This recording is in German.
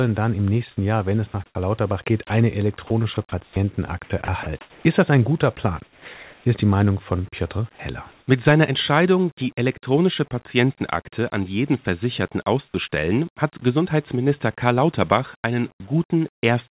dann im nächsten Jahr, wenn es nach Karl Lauterbach geht, eine elektronische Patientenakte erhalten. Ist das ein guter Plan? Hier ist die Meinung von Piotr Heller. Mit seiner Entscheidung, die elektronische Patientenakte an jeden Versicherten auszustellen, hat Gesundheitsminister Karl Lauterbach einen guten ersten